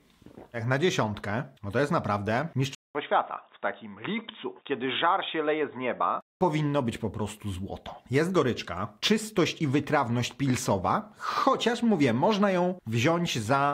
Jak na dziesiątkę, no to jest naprawdę mistrzostwo świata. W takim lipcu, kiedy żar się leje z nieba, to powinno być po prostu złoto. Jest goryczka, czystość i wytrawność pilsowa, chociaż mówię, można ją wziąć za